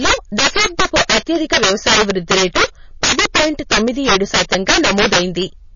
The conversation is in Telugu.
దశాబ్దపు అత్యధిక వ్యవసాయ వృద్ధి రేటు పది పాయింట్ తొమ్మిది ఏడు శాతంగా నమోదైంది.